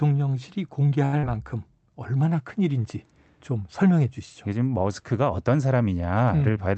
대통령실이 공개할 만큼 얼마나 큰 일인지 좀 설명해 주시죠. 지금 머스크가 어떤 사람이냐를 음. 봐야